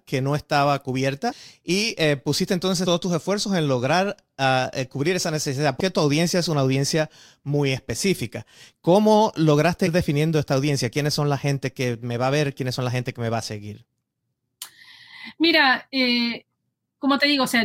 que no estaba cubierta y eh, pusiste entonces todos tus esfuerzos en lograr ah, eh, cubrir esa necesidad, porque tu audiencia es una audiencia muy específica. ¿Cómo lograste ir definiendo esta audiencia? ¿Quiénes son la gente que me va a ver? ¿Quiénes son la gente que me va a seguir? Mira, eh, como te digo, o sea,